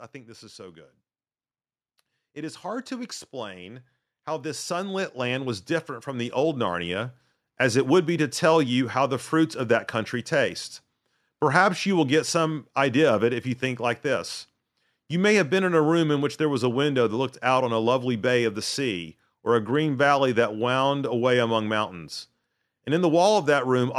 I think this is so good. It is hard to explain how this sunlit land was different from the old Narnia, as it would be to tell you how the fruits of that country taste. Perhaps you will get some idea of it if you think like this. You may have been in a room in which there was a window that looked out on a lovely bay of the sea or a green valley that wound away among mountains. And in the wall of that room,